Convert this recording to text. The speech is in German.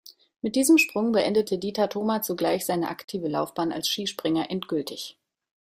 Mit diesem Sprung beendete Dieter Thoma zugleich seine aktive Laufbahn als Skispringer endgültig.